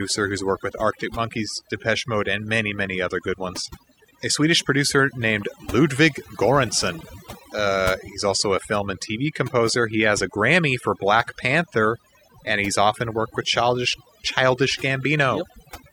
producer who's worked with Arctic Monkeys, Depeche Mode, and many, many other good ones. A Swedish producer named Ludwig Göransson. Uh, he's also a film and TV composer. He has a Grammy for Black Panther, and he's often worked with Childish, Childish Gambino. Yep.